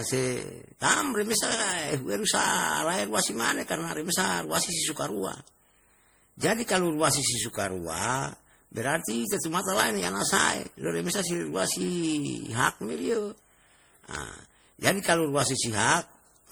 tam remesa ehueru sa, lahe ruasi mane karna remesa ruasi su suka rua, jadi kalu ruasi suka rua, berarti tetumata lai ni ana sae, lo remesa si ruasi hak meri yo, jadi kalu ruasi si hak,